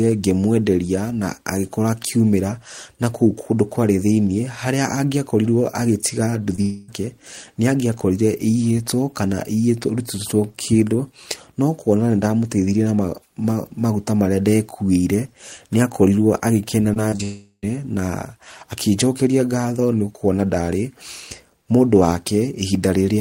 ngĩmũenderia na agĩkorwo akiumĩra na kũu kũndũ kwarĩ thĩiniĩ. Harĩa angĩakorirwo agĩtiga nduthi yake nĩ angĩakorire ĩiyĩtwo kana ĩrutĩtwo indo, no kuona nĩ ndamũteithirie na maguta marĩa ndekuĩire, nĩ akorirwo agĩkena na njĩra nene na akĩnjokeria ngatho, nĩ kuona ndarĩ mũndũ wake ihinda rĩrĩa